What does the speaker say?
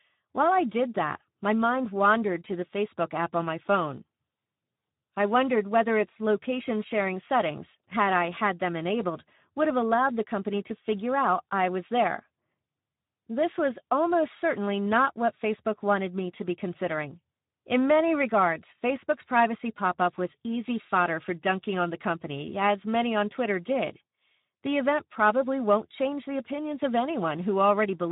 While I did that, my mind wandered to the Facebook app on my phone. I wondered whether its location sharing settings, had I had them enabled, would have allowed the company to figure out I was there. This was almost certainly not what Facebook wanted me to be considering. In many regards, Facebook's privacy pop up was easy fodder for dunking on the company, as many on Twitter did. The event probably won't change the opinions of anyone who already